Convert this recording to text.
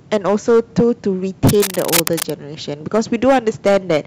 and also do to retain the older generation because we do understand that